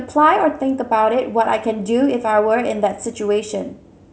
apply or think about what I can do if I were in that situation